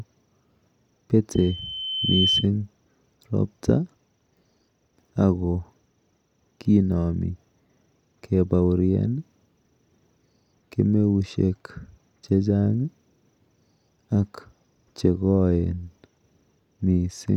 pete mosing ropta ako kinomi kebaorian kemeushek chechang ak chekoen mising.